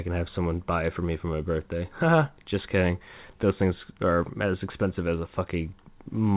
can have someone buy it for me for my birthday. Haha, just kidding. Those things are as expensive as a fucking month's